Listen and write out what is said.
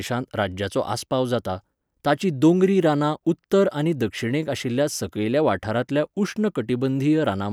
राज्याचो आस्पाव जाता, ताचीं दोंगरी रानां उत्तर आनी दक्षिणेक आशिल्ल्या सकयल्या वाठारांतल्या उश्ण कटिबंधीय